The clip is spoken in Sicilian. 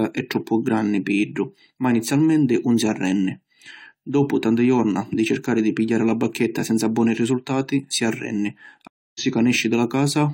è troppu granni pi iddu ma inizialmenti ‘un si arrenni. Doppu tanti jorna di circari di pigghiari la bacchetta senza boni risultati, si arrenni accussì ca nesci di la casa